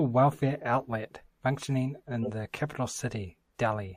welfare outlet functioning in the capital city, Delhi.